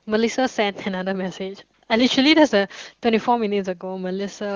Melissa sent another message and literally that's a twenty four minutes ago Melissa